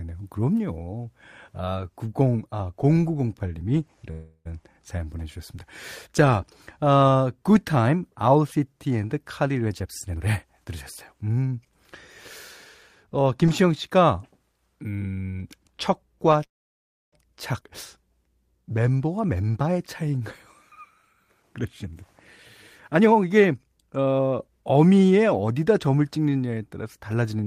노래네요. 그럼요. 아, 90, 아, 0908님이 이런 사연 보내주셨습니다. 자, 어, Good Time, Our City and 카리로의 잽슨의 노래 들으셨어요. 음. 어, 김시영 씨가, 음, 척과 착. 멤버와 멤버의 차이인가요? 그러시는데. 아니요, 이게, 어, 어미의 어디다 점을 찍느냐에 따라서 달라지는